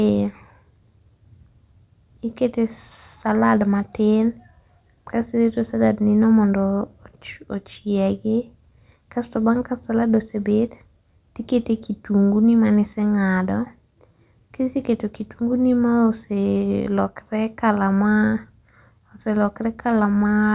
ikete salad matin kasto irito saladni no mondo ochiegi kasto bang' ka salad osebet tikete kitungunino mane isenga'do iseketo kitungunino ma oselokore colour maa oselokre cs]colour maar